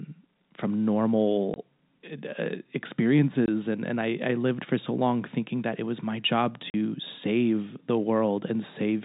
from normal uh, experiences and and I, I lived for so long thinking that it was my job to save the world and save